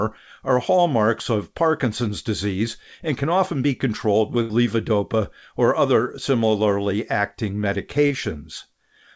are hallmarks of Parkinson's disease and can often be controlled with levodopa or other similarly acting medications.